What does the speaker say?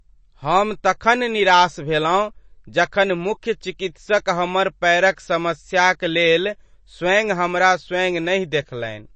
हम तखन निराश भेलहुँ जखन मुख्य चिकित्सक हमर पैरक समस्याक लेल स्वयं हमरा स्वयँ नहि देखलनि ।